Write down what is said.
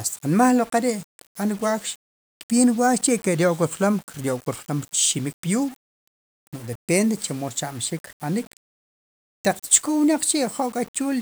katz tqnmaj lo qe ri' krb'an ri wakx kb'iin ri wakx k'chi' keryo'k ri rjlom kiryo'k wu rjlom pximik pyuug nuj depend chemo rchamxik kb'anik taq tchkun wnaq chi' jo' k'a chuul